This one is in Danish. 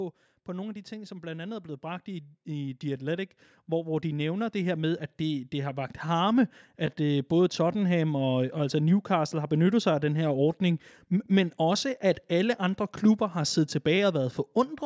på, på nogle af de ting, som blandt andet er blevet bragt i, i The Athletic, hvor, hvor de nævner det her med, at det, det har vagt harme, at uh, både Tottenham og, og altså Newcastle har benyttet sig af den her ordning, men også at alle andre klubber har siddet tilbage og været forundret